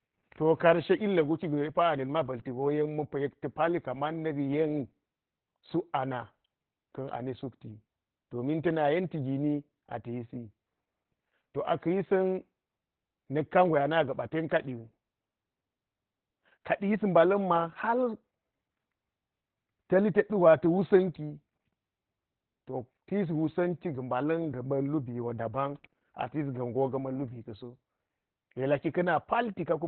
To karshe ilga̱ nguki gwe pa a mit ma ba̱lti go yek ta palla̱nwule na nit kaman na̱k suk ana ka̱n ani sulti domin ta̱ na yenti gini ata̱ yisi. To aka̱ yisaa̱ n ni kangwe ana ga̱ba ten kaɗi wu kadi yis mbala̱n ma. hal ta̱ la̱tet wugo ata̱ wusa̱nki. To tayi wusa̱nta ga̱ ma̱n mba̱la̱n ga̱ ma̱n mbi daban ata̱ yis ga̱n go ga̱ ma̱n lubi ka̱so, kana palti a ka kumi